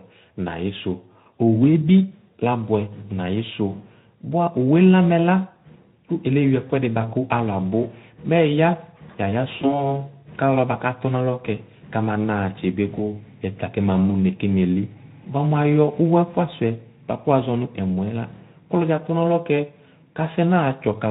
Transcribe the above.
nayisʋ ɔwʋebi abʋɛ nayisu bʋa owe lɛ amɛla ko ɛlewi ɛfuɛdi bʋakʋ alʋ abʋ mɛ ɛya yaya sɔŋ kalʋ wa bʋa kʋ atɔ nʋ alɔkɛ kama naxaa tibiko yɛta kɛmamʋ ʋne kemele bʋa mʋ ayɔ ʋvʋ ɛfuasʋɛ bʋakʋ wazɔnʋ ɛmɔɛla kʋ ɔlɔdi atɔ nalɔ kɛ kasɛ natsɔ ka